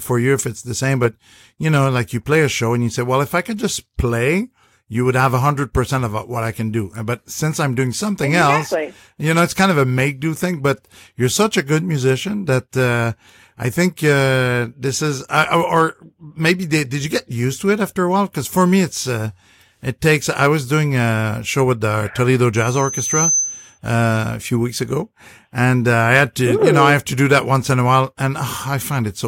for you if it's the same, but you know, like you play a show and you say, well, if I could just play, you would have 100% of what I can do. But since I'm doing something exactly. else, you know, it's kind of a make do thing, but you're such a good musician that uh, I think uh, this is, uh, or maybe they, did you get used to it after a while? Because for me, it's uh, it takes. I was doing a show with the Toledo Jazz Orchestra uh, a few weeks ago, and uh, I had to, Ooh. you know, I have to do that once in a while, and uh, I find it so